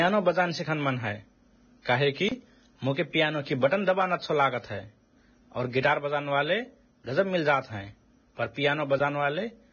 पियानो बजान सिखन मन हए । काहेकि मोके पियानोकि पभथक दबान अछ्छो लागत हए । और गिटार बजानवाले गजब मिल्जात हएँ पर पियानो बजानवाले